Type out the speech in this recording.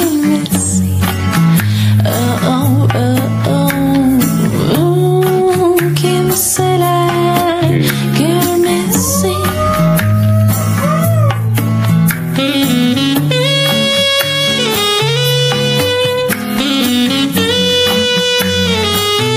missing. Uh, oh, uh, oh, oh, oh, oh,